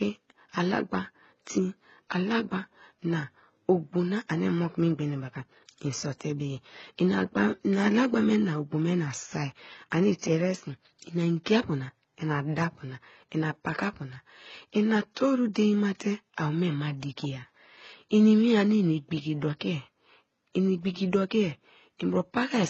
alagba tee alagba na ogbona ani moku mingba enebaka in sote bu-ye ani alagba me na ogbo mee na so ani tie eresi ina ngia pu na ina daapuna ina ba kaapuna ina turo dein mate a wome ma dikia inimiye an in igbiki dokia iniigbiki dokia i bro paka